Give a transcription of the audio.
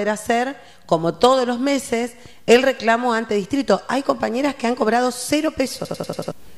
hacer, como todos los meses, el reclamo ante distrito. Hay compañeras que han cobrado cero pesos